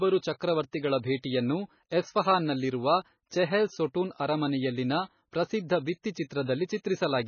ಇಬ್ಬರು ಚಕ್ರವರ್ತಿಗಳ ಭೇಟಿಯನ್ನು ಎಸ್ಫಹಾನ್ನಲ್ಲಿರುವ ಚೆಹೆಲ್ ಸೊಟುನ್ ಅರಮನೆಯಲ್ಲಿನ ಪ್ರಸಿದ್ಧ ಭಿತ್ತಿಚಿತ್ರದಲ್ಲಿ ಚಿತ್ರಿಸಲಾಗಿದೆ.